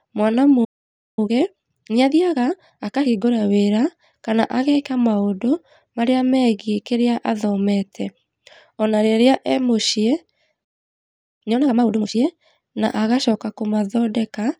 mwana mũgĩ nĩ athiaga akahingũra wĩra kana ageka maũndũ, marĩa megiĩ kĩrĩa athomete, ona rĩrĩa e mũciĩ, nĩ onaga maũndũ mũciĩ, na agacoka kũmathondeka,